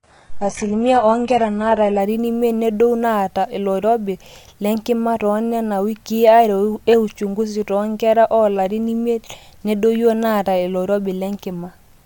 asilimia oonkera naata ilarin imiet nedou naata oloirobi lenkima toonena wikii are euchungusi, too nkera oolarin imiet nedoyio naata oloirobi lenkima